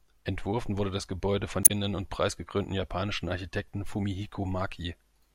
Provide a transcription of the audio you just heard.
Entworfen wurde das Gebäude von angesehenen und preisgekrönten japanischen Architekten Fumihiko Maki.